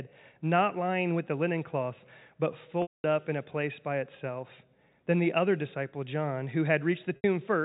not lying with the linen cloths, but folded up in a place by itself. Then the other disciple, John, who had reached the tomb first,